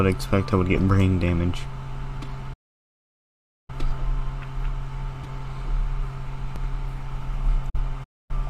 would expect I would get brain damage.